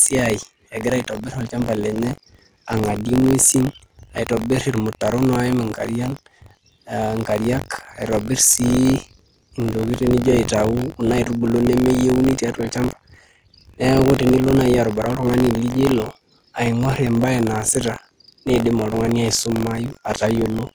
siai egira aitobirr olchamba lenye ang'adie nguesi aitobirr irmutaron oiim inkariak aitobirr sii autau kuna tokitin nijio nkaitubulu nemeyieuni tolchamba, neeku tenilo naai arubare oltung'ani laa ijio ilo aing'orr embaye naasita niidim oltung'ani aisumayu atayiolo